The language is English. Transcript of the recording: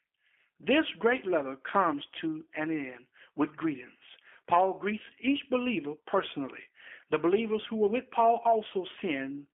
This great letter comes to an end with greetings. Paul greets each believer personally. The believers who were with Paul also send